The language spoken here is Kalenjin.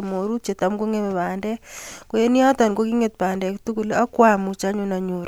chemorut chetam kong'emei bandek ko en yoton ko king'et bandek tugul ak kwamuch anyun anyor